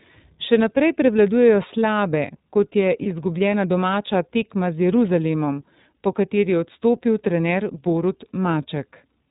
Še naprej prevladujejo slabe, kot je izgubljena domača tekma z Jeruzalemom, po kateri je odstopil trener Borut Maček.